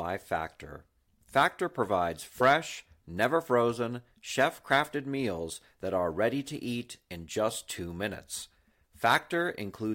by Factor. Factor provides fresh, never frozen, chef crafted meals that are ready to eat in just two minutes. Factor includes